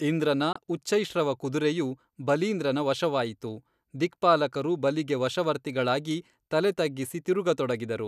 ಇಂದ್ರನ ಉಚ್ಛೈ ಶ್ರವ ಕುದುರೆಯು ಬಲೀಂದ್ರನ ವಶವಾಯಿತು ದಿಕ್ಪಾಲಕರು ಬಲಿಗೆ ವಶವರ್ತಿಗಳಾಗಿ ತಲೆ ತಗ್ಗಿಸಿ ತಿರುಗತೊಡಗಿದರು